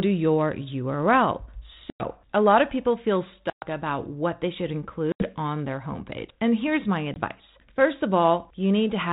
to your URL. So, a lot of people feel stuck about what they should include on their homepage. And here's my advice. First of all, you need to have